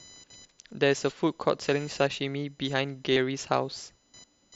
There's A Food Court Selling Sashimi behind Garey's House